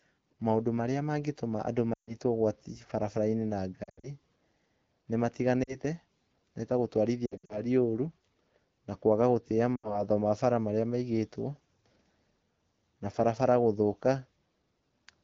Maũndũ marĩa mangĩtũma andũ manyitwo ũgwati barabara-inĩ na ngari, nĩ matiganĩte, nĩ ta gũtwarithia ngari ooru, na kwaga gũtĩa mawatho ma bara marĩa maigĩtwo, na barabara gũthũka.